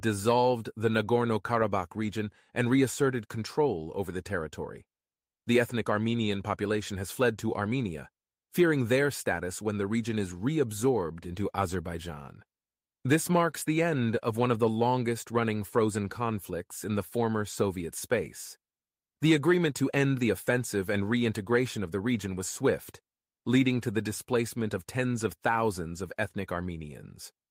dissolved the Nagorno-Karabakh region and reasserted control over the territory. The ethnic Armenian population has fled to Armenia, fearing their status when the region is reabsorbed into Azerbaijan. This marks the end of one of the longest running frozen conflicts in the former Soviet space. The agreement to end the offensive and reintegration of the region was swift, leading to the displacement of tens of thousands of ethnic Armenians.